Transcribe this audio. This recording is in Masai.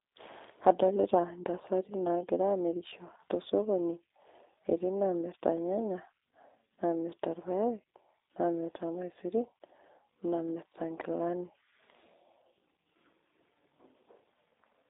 adolita intasati naagira amirisho tosokoni etii namirrta ilnyanya, namirrta irpayek, namirrta ilmaisurin o namirita inkilani.